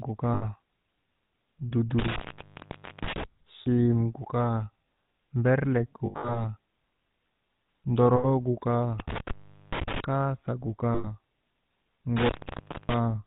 gu kaa, dudur chim gu kaa mberlek gu kaa, ndoroo gu kaa, kaasagu kaa, kaa,